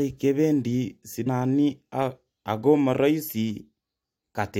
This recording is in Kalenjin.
kebedi sidanani ako moroisi"katestai.